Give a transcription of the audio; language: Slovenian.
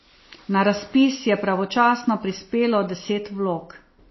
Na razpis je pravočasno prispelo deset vlog.